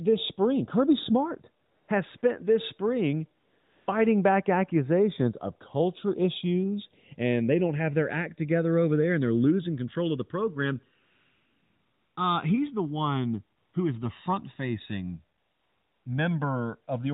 this spring, Kirby Smart has spent this spring fighting back accusations of culture issues and they don't have their act together over there and they're losing control of the program. Uh, he's the one who is the front facing member of the